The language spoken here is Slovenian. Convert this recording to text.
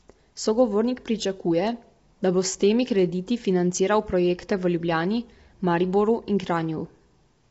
Sogovornik pričakuje, da bo s temi krediti financiral projekte v Ljubljani, Mariboru in Kranju.